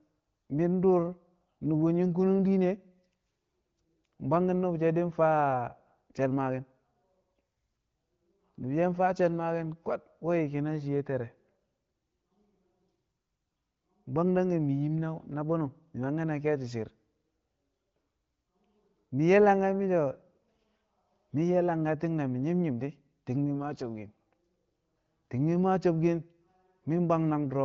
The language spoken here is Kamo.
mi̱ duur nu̱bu̱ nyi̱ kunun diine bwangki̱n nu̱bu̱ she̱ faa she̱l maaki̱n nu̱bu̱ she̱ faa she̱l maaki̱n kwad we̱ yi ki̱nal shiye te̱re̱ bwang dange̱ mi̱ yim na bu̱nu̱m mi̱ mangke̱ na ke̱e̱shi̱ shi̱i̱r mi̱ ye̱ langka mi̱ so̱ mi̱ ye̱ langka ti̱ng na mi̱ nyi̱m nyi̱m di̱ ti̱ng mi̱ maa sobkin ti̱ng mi̱ maa sobkin mi̱ bwang nang du̱ro̱